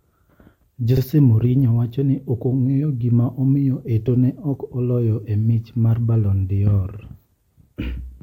Jose Mourinho wacho ni okong`eyo gima omiyo Etoo ne ok oloyo e mich mar Ballon d'Or.